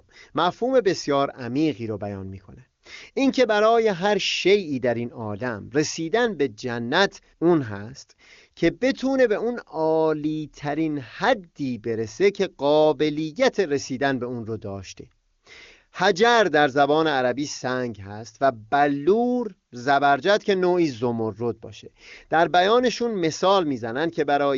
مفهوم بسیار عمیقی رو بیان میکنه اینکه برای هر شیعی در این آدم رسیدن به جنت اون هست که بتونه به اون عالی ترین حدی برسه که قابلیت رسیدن به اون رو داشته حجر در زبان عربی سنگ هست و بلور زبرجد که نوعی زمرد باشه در بیانشون مثال میزنن که برای